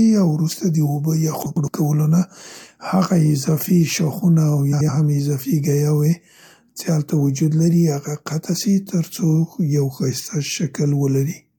او وروسته د اوبو یا خړوب کولو نه هغه اضافي شاخونه یا هم اضافي ګیاوې څې هلته وجود لري هغه قطع سي تر څو یو ښایسته شکل ولري.